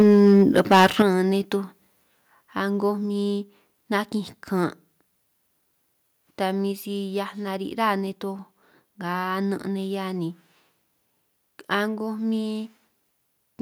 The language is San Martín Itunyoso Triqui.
ba ran nej toj, a'ngo min nakinj kan' ta min si 'hiaj nari' rá nej toj nga ana' nej 'hia ni, a'ngoj min